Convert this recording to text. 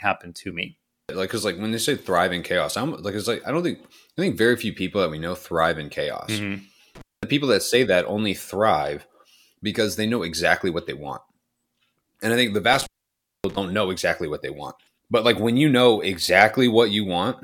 happen to me. Like cuz like when they say thrive in chaos, I'm like it's like I don't think I think very few people that we know thrive in chaos. Mm-hmm. the people that say that only thrive because they know exactly what they want. And I think the vast don't know exactly what they want. But like when you know exactly what you want,